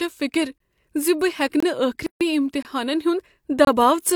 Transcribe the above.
چھےٚ فکر ز بہٕ ہیكہٕ نہٕ ٲخری امتحانن ہنٛد دباو